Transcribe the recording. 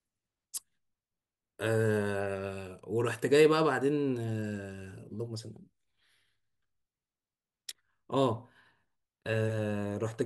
آه ورحت جاي بقى بعدين آه اللهم صل على النبي. اه آه، رحت